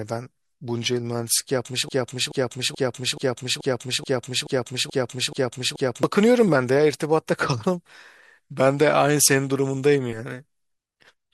ben bunca yıl mühendislik yapmışım. bakınıyorum ben de ya irtibatta kalalım. Ben de aynı senin durumundayım yani.